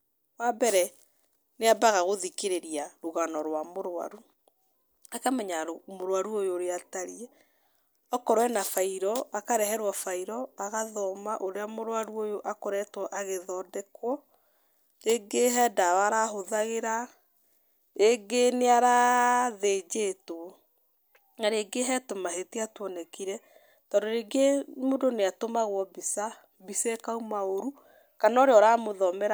Wa mbere, nĩ ambaga gũthikĩrĩria rũgano rwa mũrwaru, akamenya mũrwaru ũyũ ũrĩa atariĩ, okorwo ena bairo, akareherwo bairo agathoma ũrĩa mũrwaru ũyũ akoretwo agĩthondekwo, rĩngĩ harĩ ndawa arahũthagĩra, rĩngĩ nĩ arathĩnjĩtwo na rĩngĩ harĩ tũmahĩtia twonekire, tondũ rĩngĩ mũndũ nĩ atũmagwo mbica, mbica ĩkauma ũru kana ũrĩa ũramũthomera